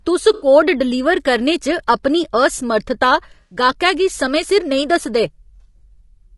तुस code deliver करने च अपनी असमर्थता गैह्कै गी समें सिर नेईं दसदे।